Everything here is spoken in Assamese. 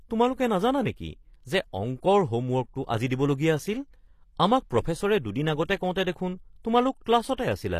তোমালোকে নাজানা নেকি যে অংকৰ হোমৱৰ্কটো আজি দিবলগীয়া আছিল? আমাক প্ৰফেছৰে দুদিন আগতে কওঁতে দেখোন তোমালোক ক্লাছতে আছিলা।